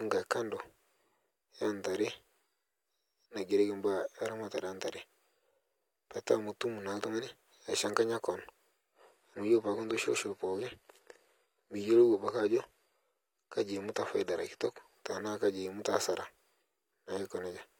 kando naantare naigereki ramatare entare petaa mitum naa ltungani aishanganya koon amu kore tanaa intushulshul pooki miyelou abaki ajo aji eimuta paida erakitok tanaa aji eimuta asara naa aikoneja